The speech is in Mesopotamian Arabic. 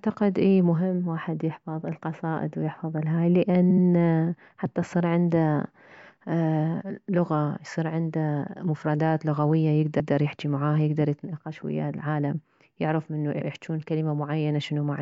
اعتقد اي مهم واحد يحفظ القصائد ويحفظ الهاي لان حتى تصير عنده اه لغة يصير عنده مفردات لغوية يكدر يحجي معاه يكدر يتناقش ويه العالم يعرف من يحجون كلمة معينة شنو